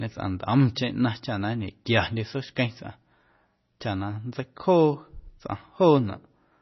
tsꞌaⁿ ntꞌomcheⁿ ꞌnaⁿ chaꞌ na nñequiandye sooxqueⁿ tsꞌaⁿ chaꞌ na nntseicjoo tsꞌaⁿ joonaꞌ